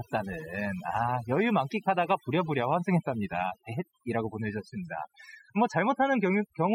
탔다는, 아, 여유 만끽하다가 부랴부랴 환승했답니다. 대 이라고 보내주셨습니다. 뭐, 잘못하는 경우,